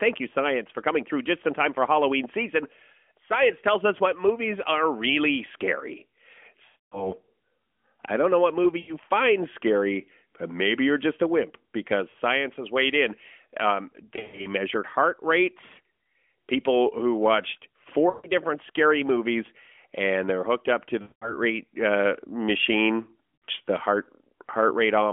thank you, science, for coming through just in time for Halloween season. Science tells us what movies are really scary. So I don't know what movie find scary, but maybe you're just a wimp because science has weighed in. Um, they measured heart rates, people who watched 40 different scary movies, and they're hooked up to the rate uh, machine, which the heart heart rateometer,